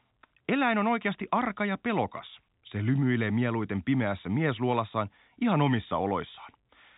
Eläin on oikeasti arka ja pelokas. Se lymyilee mieluiten pimeässä miesluolassaan ihan omissa oloissaan.